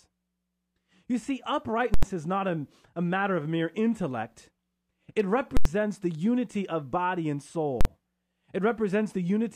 You see, uprightness is not a, a matter of mere intellect, it represents the unity of body and soul. It represents the unity